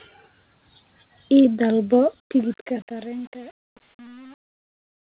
I dalbo tigidh tareen isniin ah oo